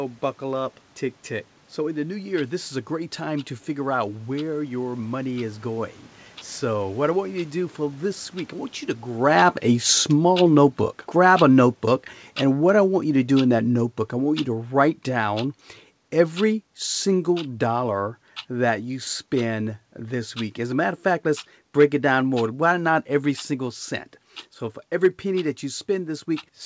Buckle up. Tick, tick. So, in the new year, this is a great time to figure out where your money is going. So, what I want you to do for this week, I want you to grab a small notebook. Grab a notebook. And what I want you to do in that notebook, I want you to write down every single dollar that you spend this week. As a matter of fact, let's break it down more. Why not every single cent? So for every penny that you spend this week,